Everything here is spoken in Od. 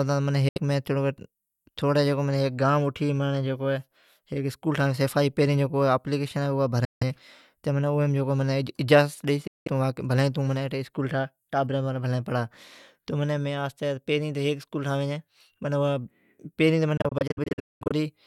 ودھاتا تھوڑی اٹھی میں گانم سیفا جی اسکول ٹھانویں۔ آپلیکیشن بھریں چھیں تو منیں اجازت ڈئی۔ بھلین توں اسکول ٹھا۔ ٹابریں پڑھا۔ تو آھستی پھریں تو ھیک اسکول ٹھانویں چھیں۔ پھریں تو بجیٹ کو ڈئی۔